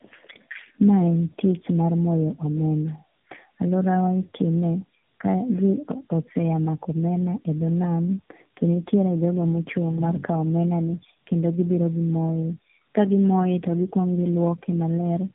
Ma en tich mar moyo omena. Alworawa itime ka ji oseya mako omena e dho nam. To nitiere jogo mochung' mar kawo omena ni kendi gibiro gimoe. Ka gimoe to gikwong gilwoke maler,